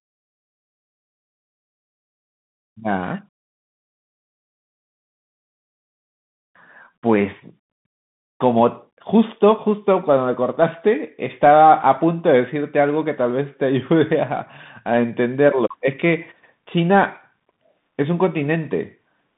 Ah, pues como justo, justo cuando me cortaste, estaba a punto de decirte algo que tal vez te ayude a, a entenderlo. Es que China es un continente.